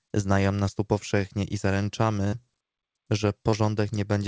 "Znają nas tu powszechnie i zaręczamy, że porządek nie będzie